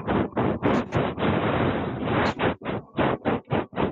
existait depuis longtemps sur la péninsule